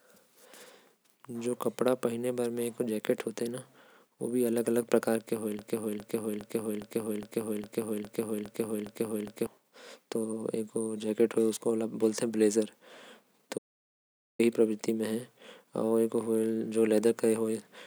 जैकेट भी बहुते प्रकार के होथे। अलगे अलग ब्रांड के होथे। एक पहेनथे। एक होथे लैदर जेके फैशन के तौर पर पहेनथे। एक होथे फॉर्मल जैकेट जेके